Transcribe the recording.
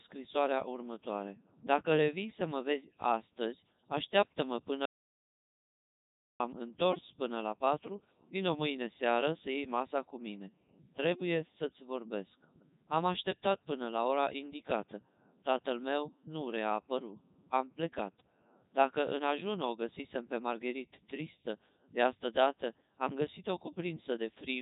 scrisoarea următoare. Dacă revii să mă vezi astăzi, așteaptă-mă până m-am întors până la patru, o mâine seară să iei masa cu mine. Trebuie să-ți vorbesc. Am așteptat până la ora indicată. Tatăl meu nu reapăru. Am plecat. Dacă în ajun o găsisem pe Margherit tristă, de asta dată am găsit-o cuprinsă de friguri